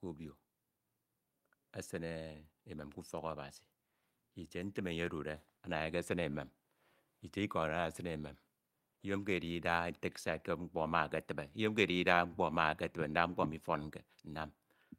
ke obio esin emem k'ufok Abasi itie ntimo eke enye ana enye ekesin emem, itie iko odude ana enye ekesim emem idighe ndida ntakesi ke mkpo ana eketibe nda mkpo mifanke nnam